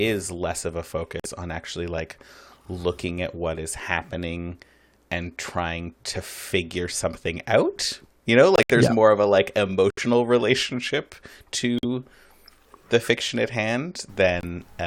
is less of a focus on actually like looking at what is happening and trying to figure something out. You know, like there's yeah. more of a like emotional relationship to the fiction at hand than